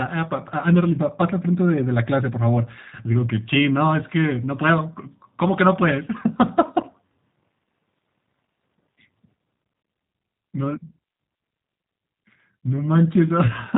ah, pa- pa- Anderly, pa- pasa al frente de, de la clase, por favor. Digo que, sí, no, es que no puedo. C- ¿Cómo que no puedes? No manches.